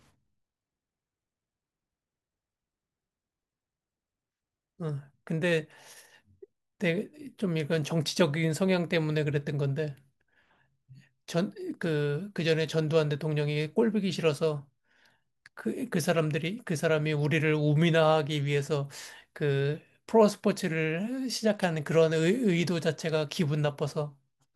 응. 근데 내, 좀 이건 정치적인 성향 때문에 그랬던 건데. 전, 그, 그 전에 전두환 대통령이 꼴 보기 싫어서 그, 그 사람들이, 그 사람이 우리를 우민화하기 위해서 그 프로 스포츠를 시작한 그런 의, 도 자체가 기분 나빠서